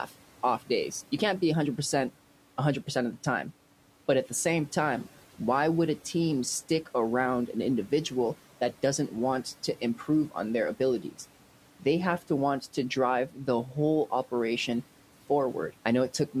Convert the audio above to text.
off days. You can't be 100% 100% of the time. But at the same time, why would a team stick around an individual that doesn't want to improve on their abilities? They have to want to drive the whole operation forward. I know it took